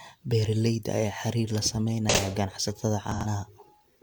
Beeralayda ayaa xiriir la sameynaya ganacsatada caanaha.